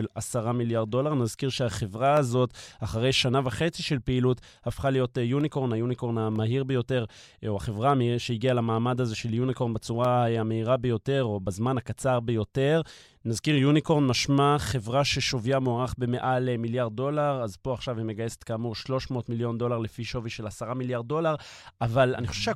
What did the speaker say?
10 מיליארד דולר. נזכיר שהחברה הזאת, אחרי שנה וחצי של פעילות, הפכה להיות יוניקורן, היוניקורן המהיר ביותר, או החברה שהגיעה למעמד הזה של יוניקורן בצורה המהירה ביותר, או בזמן הקצר ביותר. נזכיר, יוניקורן משמע חברה ששוויה מוערך במעל מיליארד דולר, אז פה עכשיו היא מגייסת כאמור 300 מיליון דולר לפי... לפי שווי של 10 מיליארד דולר, אבל אני חושב mm-hmm.